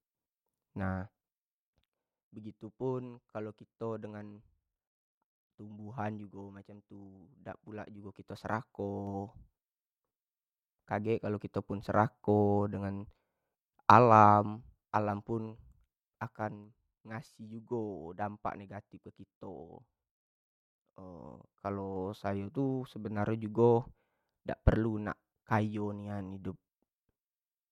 begitupun kito dengan tumbuhan pun begitu pulo dak pulo kito serakoh, kagek kalo kito serakoh akan ngasih jugo dampak negative ke kito kalo sayo tu sebanr nyo dak perlu hidup nak kayo